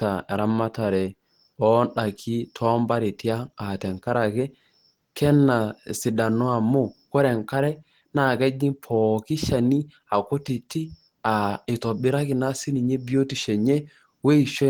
eramatare oondaiki toompareti ang', aa tenkarake kena esidano amu kore enkare naa kejing' pooki shani akutiti eitobiraki naa sii ninye biotisho enye weishoi